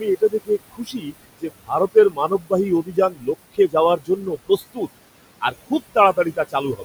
এটা দেখে খুশি যে ভারতের মানববাহী অভিযান লক্ষ্যে যাওয়ার জন্য প্রস্তুত আর খুব তাড়াতাড়ি তা চালু